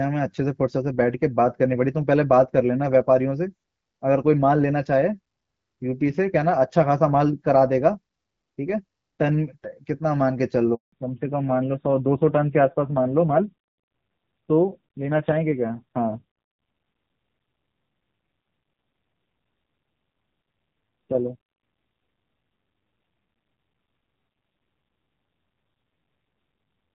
हैं हमें अच्छे से फुर्सत से बैठ के बात करनी पड़ी तुम पहले बात कर लेना व्यापारियों से अगर कोई माल लेना चाहे यूपी से कहना अच्छा खासा माल करा देगा ठीक है टन कितना मान के चल लो कम से कम मान लो सौ दो सौ टन के आसपास मान लो माल तो लेना चाहेंगे क्या हाँ चलो